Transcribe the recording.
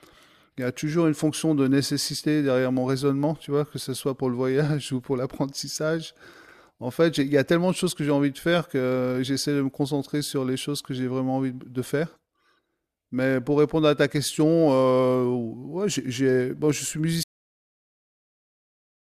Il y a toujours une fonction de nécessité derrière mon raisonnement, tu vois, que ce soit pour le voyage ou pour l'apprentissage. En fait, j'ai- il y a tellement de choses que j'ai envie de faire que euh, j'essaie de me concentrer sur les choses que j'ai vraiment envie de de faire. Mais pour répondre à ta question, euh, ouais, j'ai, j'ai- bon, je suis musicien,